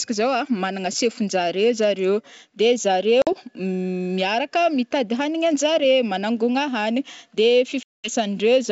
zao managna chef-njare zareo de zareo miaraka mitady hanignanjare manangona hanigny, de fifandraisandreo